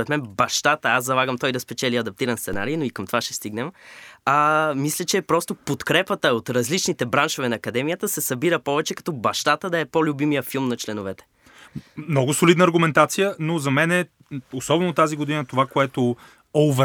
мен бащата, аз залагам той да спечели адаптиран сценарий, но и към това ще стигнем, а, мисля, че просто подкрепата от различните браншове на академията се събира повече като бащата да е по-любимия филм на членовете. Много солидна аргументация, но за мен е, особено тази година, това, което